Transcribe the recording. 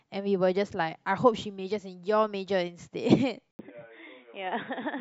and we were just like I hope she majors in your major instead ya